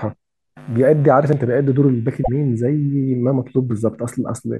بيأدي عارف انت بيأدي دور الباك اليمين زي ما مطلوب بالظبط اصل اصل